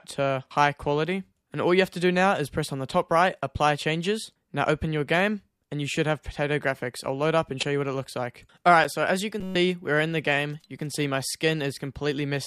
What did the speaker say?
to high quality. And all you have to do now is press on the top right, apply changes. Now open your game and you should have potato graphics. I'll load up and show you what it looks like. Alright, so as you can see, we're in the game. You can see my skin is completely messed